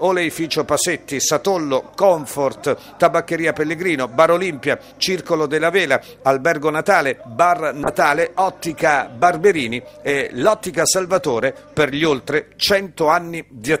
Oleificio Pasetti, Satollo, Comfort, Tabaccheria Pellegrino, Bar Olimpia, Circolo della Vela, Albergo Natale, Bar Natale, Ottica Barberini e l'Ottica Salvatore per gli oltre 100 anni di